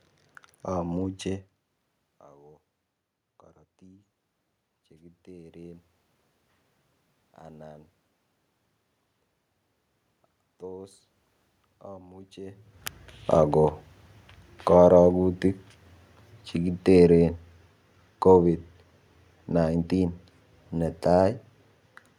omuche okon korotik chekiteren anan tos omuche okon korokutik chekiteren COVID-19 netai